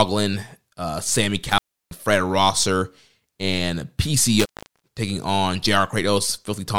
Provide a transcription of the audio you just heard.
Coughlin, uh, Sami Fred Rosser, and PCO taking on J.R. Kratos, Filthy